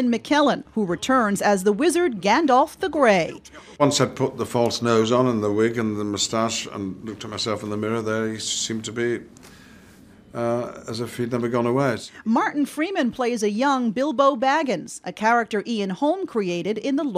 McKellen, who returns as the wizard Gandalf the Grey. Once I'd put the false nose on and the wig and the moustache and looked at myself in the mirror, there he seemed to be uh, as if he'd never gone away. Martin Freeman plays a young Bilbo Baggins, a character Ian Holm created in The